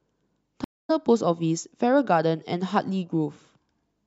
Towner Post Office Farrer Garden and Hartley Grove